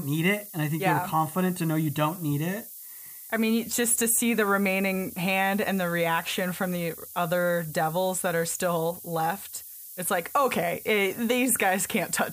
need it and i think yeah. you're confident to know you don't need it i mean just to see the remaining hand and the reaction from the other devils that are still left it's like okay it, eh, these guys can't touch